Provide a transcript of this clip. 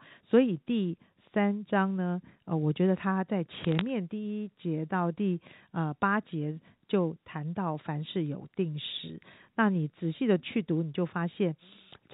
所以第三章呢，呃，我觉得他在前面第一节到第呃八节就谈到凡事有定时。那你仔细的去读，你就发现